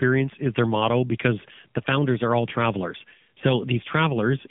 is their motto because the founders are all travelers. So these travelers,